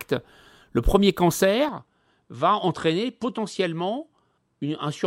Le premier cancer va entraîner potentiellement un